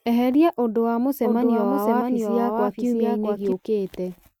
eheria ũndũ wa mũcemanio wa wabici yakwa kiumia-inĩ gĩũkĩte